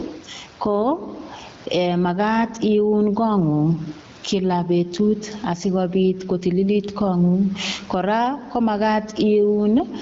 ko magat iun kongung kila betut asigopit kotililit kongung. Kora ko magat iun,